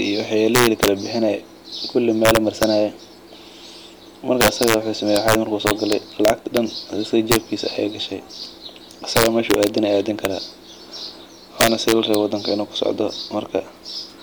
lakin asaga ayaa wixi gudi qaate waana sii larabe.